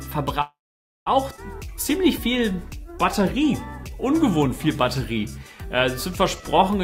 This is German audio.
verbraucht ziemlich viel Batterie, ungewohnt viel Batterie. Äh, es wird versprochen